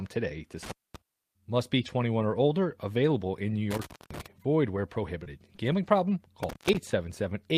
today to up. Must be 21 or older, available in New Void where prohibited. Gambling problem? Call 877